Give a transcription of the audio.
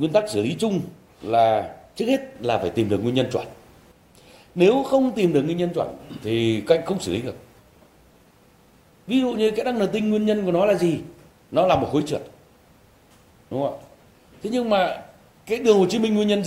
Nguyên tắc xử lý chung là trước hết là phải tìm được nguyên nhân chuẩn. Nếu không tìm được nguyên nhân chuẩn thì các anh không xử lý được. Ví dụ như cái đăng nở tinh nguyên nhân của nó là gì? Nó là một khối trượt. Đúng không ạ? Thế nhưng mà cái đường Hồ Chí Minh nguyên nhân